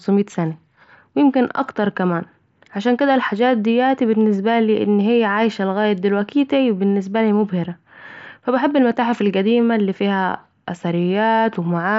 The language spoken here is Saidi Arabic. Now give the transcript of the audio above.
خمسميت سنه ويمكن اكثر كمان عشان كده الحاجات دياتي بالنسبه لي ان هي عايشه لغايه دلوقتي بالنسبه لي مبهره فبحب المتاحف القديمه اللي فيها اثريات ومعابد